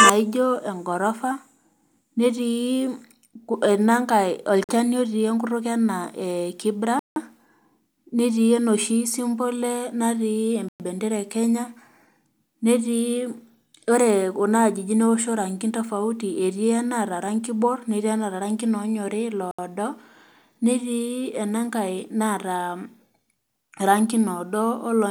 naajio engorofa netii olchani otii enkutuk ena e kibra netii enoshi symbol natii embendera e Kenya, ore Kuna ajijik neosho irangin tofauti etii enaata orangi oibor netii enaata irangin oonyori ,iloodo, netii enangae naata irangin oodo